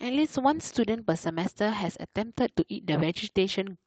at least one student per semester has attempted to eat the vegetation